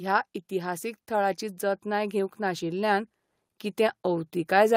ह्या इतिहासीक थळाची जतनाय घेवंक नाशिल्ल्यान कितें अवतिकाय